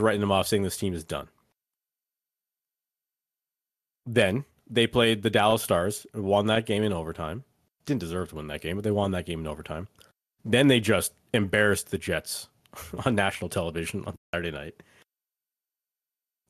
writing them off, saying this team is done. Then they played the Dallas Stars, won that game in overtime. Didn't deserve to win that game, but they won that game in overtime. Then they just embarrassed the Jets on national television on Saturday night.